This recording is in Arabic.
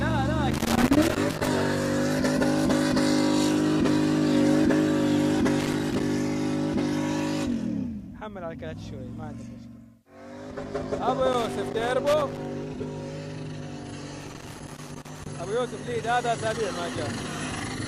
بعد شوي ما عندك مشكله ابو يوسف تيربو ابو يوسف ده ده اسابيع ما جاء